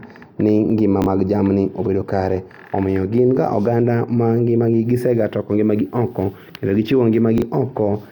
ni ngima mag jamni obedo kare omiyo ginga oganda ma ngima gi gisegatoko ngimagi oko kendo gichiwo ngimagi oko